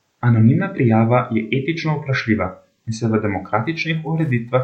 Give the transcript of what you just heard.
Anonimna prijava je etično vprašljiva in se v demokratičnih ureditvah